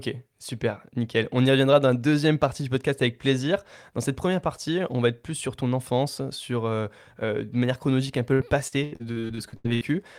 Ok, super, nickel. On y reviendra dans la deuxième partie du podcast avec plaisir. Dans cette première partie, on va être plus sur ton enfance, sur de manière chronologique un peu le passé de, de ce que tu as vécu.